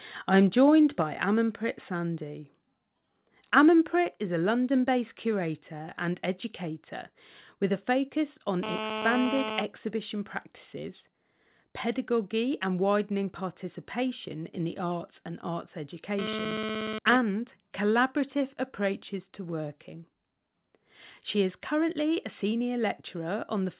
I'm joined by Amanprit Sandhu. Amanprit is a London based curator and educator with a focus on expanded exhibition practices, pedagogy and widening participation in the arts and arts education, and collaborative approaches to working. She is currently a senior lecturer on the